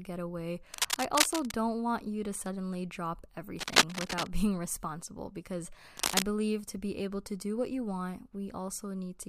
getaway, I also don't want you to suddenly drop everything without being responsible because I believe to be able to do what you want, we also need to